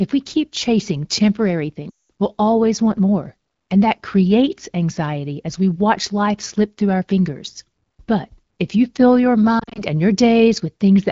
If we keep chasing temporary things, we'll always want more, and that creates anxiety as we watch life slip through our fingers. But if you fill your mind and your days with things that